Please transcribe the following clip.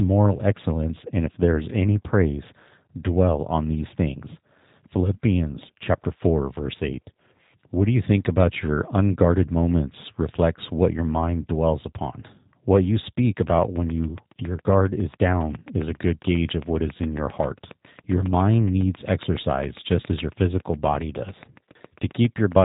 moral excellence and if there is any praise, dwell on these things. Philippians chapter 4 verse 8. What do you think about your unguarded moments reflects what your mind dwells upon. What you speak about when you your guard is down is a good gauge of what is in your heart. Your mind needs exercise just as your physical body does. To keep your body